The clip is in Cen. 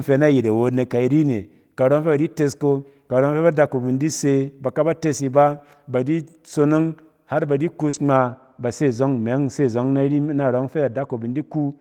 fɛ nayit awo nek kari ne, kareng fɛ ba di tes, ko karↄng fɛ ba dakop in di se ba kaba tes iba, ba di sonong har ba di kus ngma. Base zↄng imi ↄng in se zↄng naring narↄng fɛ adakop in di kun